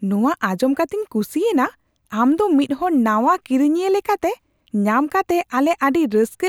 ᱱᱚᱶᱟ ᱟᱸᱡᱚᱢ ᱠᱟᱛᱮᱧ ᱠᱩᱥᱤᱭᱮᱱᱟ ! ᱟᱢ ᱫᱚ ᱢᱤᱫ ᱦᱚᱲ ᱱᱟᱣᱟ ᱠᱤᱨᱤᱧᱤᱭᱟᱹ ᱞᱮᱠᱟᱛᱮ ᱧᱟᱢ ᱠᱟᱛᱮ ᱟᱞᱮ ᱟᱹᱰᱤ ᱨᱟᱥᱠᱟᱹ